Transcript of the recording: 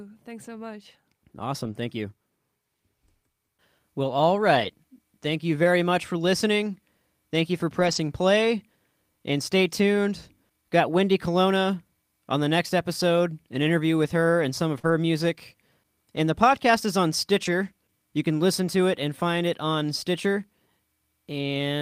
Thanks so much. Awesome. Thank you. Well, all right. Thank you very much for listening. Thank you for pressing play. And stay tuned. Got Wendy Colonna on the next episode, an interview with her and some of her music. And the podcast is on Stitcher. You can listen to it and find it on Stitcher. And